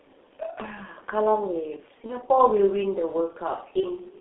uh Kallang Wave Singapore will win the World-Cup in